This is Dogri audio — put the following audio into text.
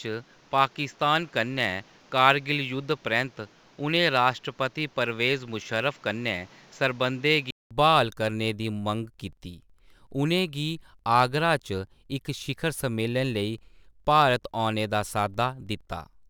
च पाकिस्तान कन्नै कारगिल युद्ध परैंत्त, उ'नें राश्ट्रपति परवेज़ मुशर्रफ कन्नै सरबंधें गी ब्हाल करने दी मंग कीती, उ'नें गी आगरा च इक शिखर सम्मेलन लेई भारत औने दा साद्दा दित्ता।